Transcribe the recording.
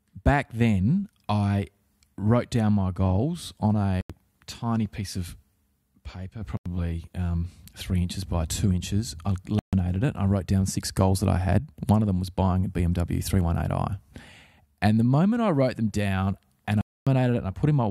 back then, I wrote down my goals on a tiny piece of paper, probably um, three inches by two inches. I laminated it. I wrote down six goals that I had. One of them was buying a BMW 318i. And the moment I wrote them down and laminated it and I put in my